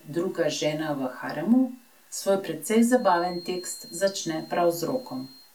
Druga žena v haremu, svoj precej zabaven tekst začne prav z Rokom.